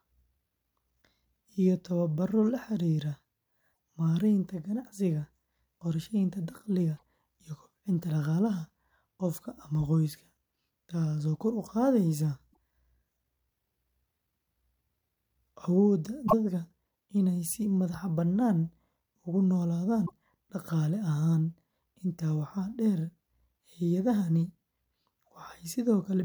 iyo tababaro la xiriira maaraynta ganacsiga, qorsheynta dakhliga, iyo kobcinta dhaqaalaha qofka ama qoyska, taasoo kor u qaadaysa awoodda dadka inay si madax-bannaan ugu noolaadaan dhaqaale ahaan. Intaa waxaa dheer, hay’adahani waxay sidoo kale